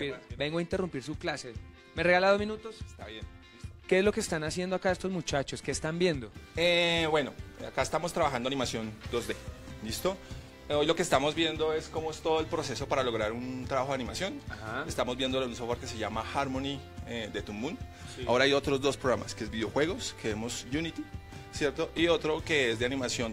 vengo a interrumpir su clase. ¿Me regala dos minutos? Está bien. ¿Qué es lo que están haciendo acá estos muchachos? ¿Qué están viendo? Eh, bueno, acá estamos trabajando animación 2D. ¿Listo? Eh, hoy lo que estamos viendo es cómo es todo el proceso para lograr un trabajo de animación. Estamos viendo un software que se llama Harmony eh, de Tumbun. Ahora hay otros dos programas, que es videojuegos, que vemos Unity, ¿cierto? Y otro que es de animación